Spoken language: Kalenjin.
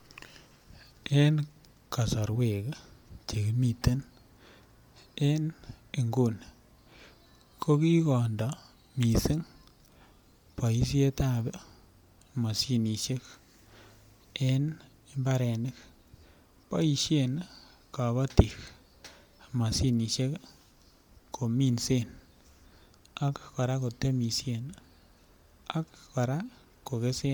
En koaorwek chekimiten inguni ko kikondo missing boisiet ab moshinisiek en mbarenik, boisien kobotik moshinisiek kominsen ak kora kotemisien ak kora kogesen